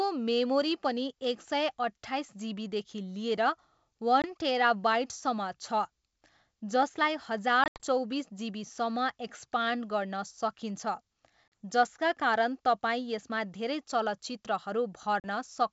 memory पनि एक सय अट्ठाइस जिबीदेखि लिएर वन टेराबाइटसम्म छ जसलाई हजार चौबिस जिबीसम्म एक्सपान्ड गर्न सकिन्छ जसका कारण तपाईँ यसमा धेरै चलचित्रहरू भर्न